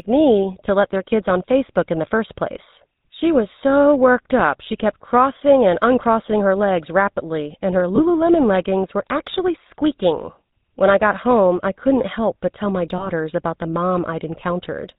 me to let their kids on Facebook in the first place. She was so worked up, she kept crossing and uncrossing her legs rapidly, and her Lululemon leggings were actually squeaking. When I got home, I couldn't help but tell my daughters about the mom I'd encountered,